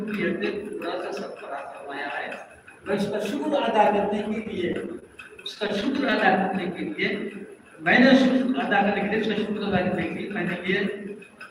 पूरा का सब परा फरमाया है मैं उसका शुक्र अदा करने के लिए उसका शुक्र अदा करने के लिए मैंने शुक्र अदा करने के लिए उसका शुक्र अदा करने के लिए मैंने ये